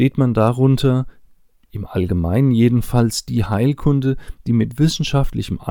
man darunter im Allgemeinen jedenfalls die Heilkunde, die mit wissenschaftlichem